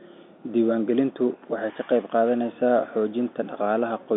Diiwaangelintu waxay ka qayb qaadanaysaa xoojinta dhaqaalaha